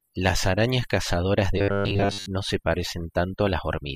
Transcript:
Las arañas cazadoras de hormigas no se parecen tanto a las hormigas.